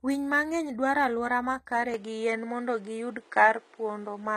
winy mang'eny dwaro aluora makare gi yien mondo gi yud kar pondo